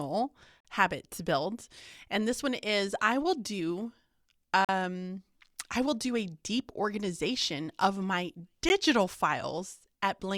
habit to build. And this one is I will do um I will do a deep organization of my digital files at blank